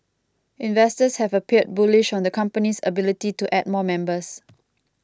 investors have appeared bullish on the company's ability to add more members